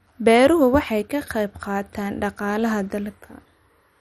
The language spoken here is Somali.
Beeruhu waxay ka qayb qaataan dhaqaalaha dalka.